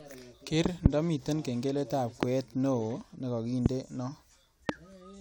Keer ndamiten kengeletab kweet neeo negagindeno